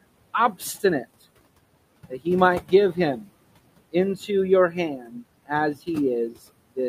obstinate, that he might give him into your hand as he is